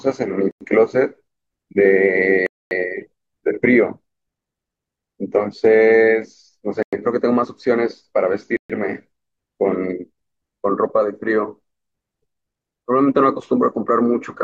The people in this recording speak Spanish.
en mi closet de, de frío. Entonces, no sé, creo que tengo más opciones para vestirme con, con ropa de frío. Probablemente no acostumbro a comprar mucho